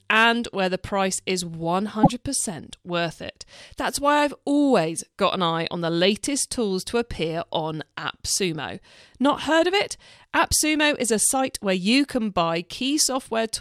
and where the price is 100% worth it. That's why I've always got an eye on the latest tools to appear on AppSumo. Not heard of it? AppSumo is a site where you can buy key software